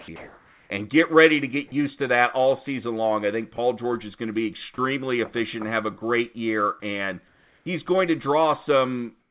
here and get ready to get used to that all season long. I think Paul George is going to be extremely efficient and have a great year, and he's going to draw some